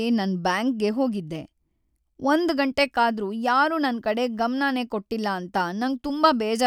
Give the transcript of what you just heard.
ನಾನ್ ಬ್ಯಾಂಕ್ಗೆ ಹೋಗಿದ್ದೆ ಒಂದ್ ಗಂಟೆ ಕಾದ್ರೂ ಯಾರೂ ನನ್ ಕಡೆ ಗಮ್ನನೇ ಕೊಟ್ಟಿಲ್ಲ ಅಂತ ನಂಗ್ ತುಂಬಾ